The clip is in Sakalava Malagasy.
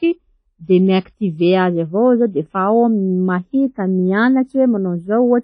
de miactiver azy avao ro de efa ao ro mahita, gny mianatsy hoe manao anzao ohatsy